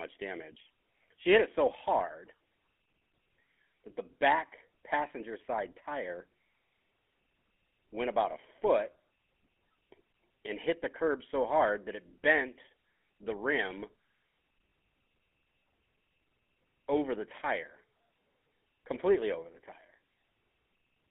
much damage. She hit it so hard that the back passenger side tire went about a foot and hit the curb so hard that it bent the rim over the tire, completely over the tire.